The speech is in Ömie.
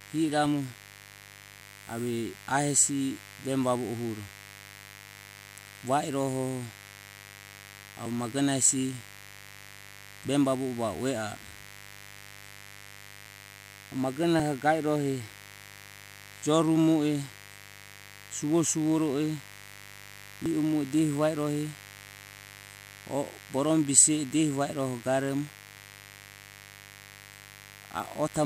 hi i ramu ahesi vemu vavu o huro va i rohoho arue magonahe hesi vemu vavu e va o ue a e. Magonahe ga i rohe jo rumo e suvore suvoro e i o mu e diehi va i rohe borome bise e diehi va i roho garomo ota